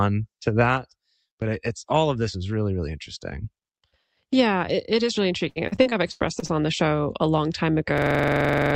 on to that. But it's all of this is really, really interesting. Yeah, it, it is really intriguing. I think I've expressed this on the show a long time ago